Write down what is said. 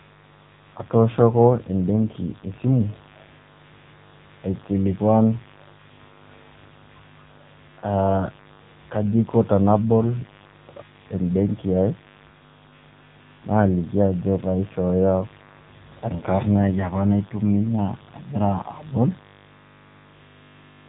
Atowoshoki ebenki esimu aikilikuan, aa kaji Aiko tenabol ebenki aii, naaliki ajo paishoyo enkarna aii apa naitumia agira abol,